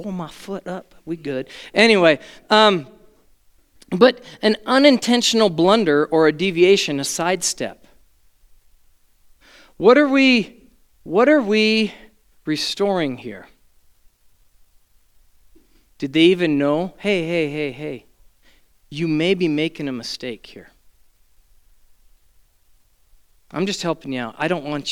my foot up. We good. Anyway, um, but an unintentional blunder or a deviation, a sidestep. What are we, what are we restoring here? Did they even know? Hey, hey, hey, hey, you may be making a mistake here. I'm just helping you out. I don't want